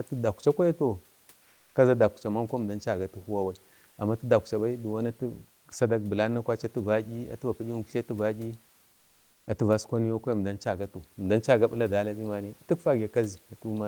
atu daukha kwaya, kaza daukcha atiyau əmda ənchagatu huwa bai amma atu daukcha bai atu sadak bilanna kwaya atu va'yi atu va pu'yi uk'yai atu va'yi atu vaskwanu yaukwa əmdanchagatu əmdanachaga bila dala bai atutfage kazi